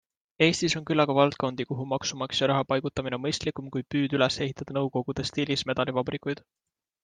Eestis on küllaga valdkondi, kuhu maksumaksja raha paigutamine on mõistlikum kui püüd üles ehitada nõukogude stiilis medalivabrikuid.